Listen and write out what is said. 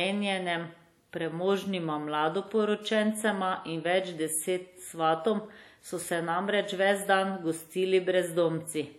namenjenem premožnima mladoporočencema in več deset svatom, so se namreč ves dan gostili brezdomci.